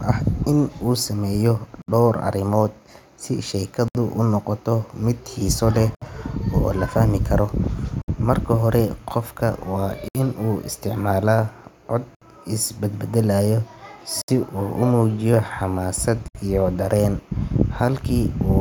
ah in uu sameeyo dhowr arrimood si sheekadu u noqoto mid xiiso leh oo la fahmi karo. Marka hore, qofka waa inuu isticmaalaa cod is bedbedelaya si uu u muujiyo xamaasad iyo dareen, halkii uu